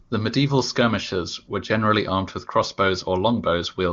The medieval skirmishers were generally armed with crossbows or longbows wielded